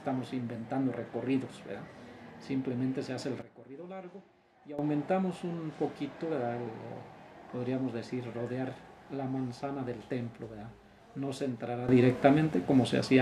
estamos inventando recorridos, simplemente se hace el recorrido largo y aumentamos un poquito, podríamos decir, rodear la manzana del templo, no se entrará directamente como se hacía